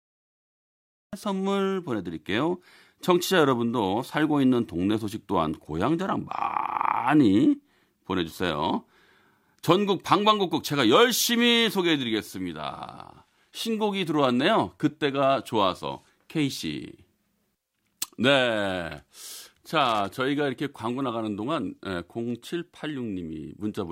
선물 보내드릴게요. 청취자 여러분도 살고 있는 동네 소식 또한 고향 자랑 많이 보내주세요. 전국 방방곡곡 제가 열심히 소개해드리겠습니다. 신곡이 들어왔네요. 그때가 좋아서 케이씨 네. 자, 저희가 이렇게 광고 나가는 동안 0786님이 예, 문자